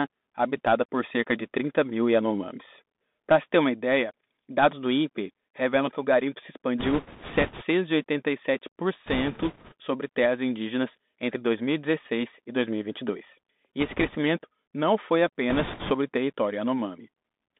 habitada por cerca de 30 mil Yanomamis. Para se ter uma ideia, dados do INPE revelam que o garimpo se expandiu 787% sobre terras indígenas entre 2016 e 2022. E esse crescimento não foi apenas sobre território Yanomami,